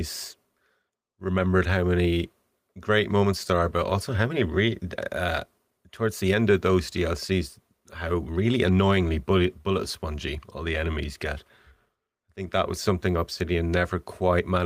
Remembered how many great moments there are, but also how many re- uh, towards the end of those DLCs, how really annoyingly bullet bullet spongy all the enemies get. I think that was something Obsidian never quite